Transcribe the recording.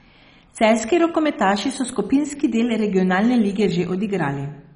Celjski rokometaši so skupinski del regionalne lige že odigrali.